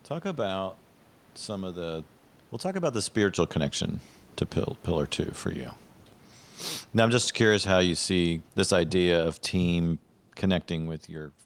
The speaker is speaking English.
Talk about some of the. We'll talk about the spiritual connection to pill, pillar two for you. Now, I'm just curious how you see this idea of team connecting with your